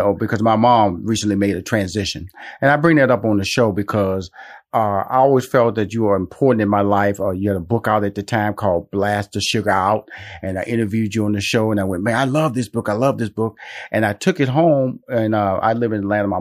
know, because my mom recently made a transition. And I bring that up on the show because uh, I always felt that you were important in my life. Uh, you had a book out at the time called Blast the Sugar Out. And I interviewed you on the show and I went, man, I love this book. I love this book. And I took it home and uh, I live in Atlanta. My